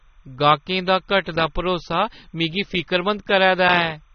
गाह्कें दा घटदा भरोसा मिगी फिकरमंद करै दा ऐ ।